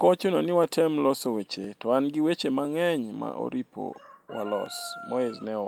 ochuno ni watem loso weche to an gi weche mang'eny ma oripo walos" moyes ne